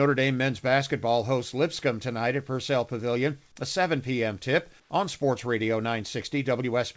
Notre Dame men's basketball hosts Lipscomb tonight at Purcell Pavilion, a 7 p.m. tip on Sports Radio 960 WSBT.